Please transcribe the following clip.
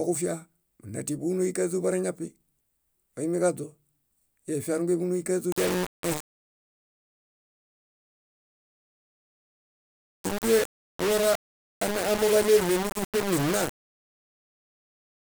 koġuvia munatimi búnoikaźu boreñapi, moimiġaźo. Efiarunge búnoikaźu diale, nehiŋ. Nímbie buloramooġo áɭeɭ míźiṗemi nna,